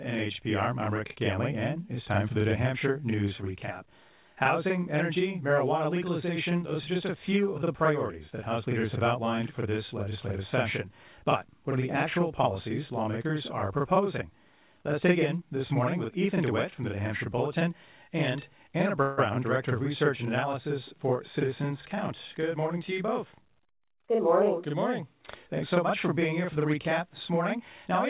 NHPR. I'm Rick Ganley, and it's time for the New Hampshire News Recap. Housing, energy, marijuana legalization, those are just a few of the priorities that House leaders have outlined for this legislative session. But what are the actual policies lawmakers are proposing? Let's dig in this morning with Ethan DeWitt from the New Hampshire Bulletin and Anna Brown, Director of Research and Analysis for Citizens Count. Good morning to you both. Good morning. Good morning. Thanks so much for being here for the recap this morning. Now, I